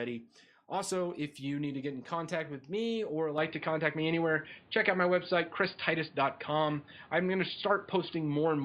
already. Also, if you need to get in contact with me or like to contact me anywhere, check out my website, christitus.com. I'm going to start posting more and